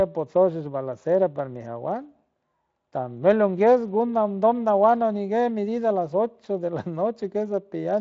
potsoj shish balacera parma jawan tajmuelt nguiets guma ndoma wan anigue medida a las ocho de la noche ikes ipellan